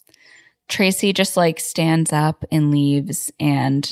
Tracy just like stands up and leaves and